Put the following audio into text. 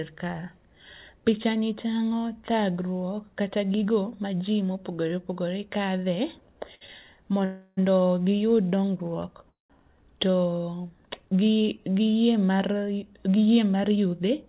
sirkal. Pichani tang'o thagruok kata gigo ma ji mopogoreopogore kadhe mondo giyud dongruok ,to gi yie mar yudhe